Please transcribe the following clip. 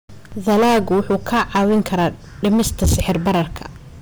Dalaggu wuxuu kaa caawin karaa dhimista sicir bararka.